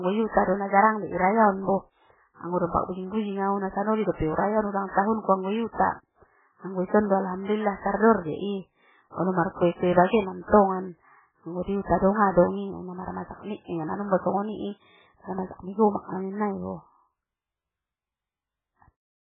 iuta do na jarang dei i rayaon boh, anggo ompak bujing bujing au nasanoli dope urayaon ulang tahunku anggo iuta, anggo isondo alhamdulillah tar dor dei i, ono mar kue kue bage mantongan, anggo di uta do ngga dongi, um na marmasak mik maia manombo songoni i, marmasak mie gomak na ninna i bo.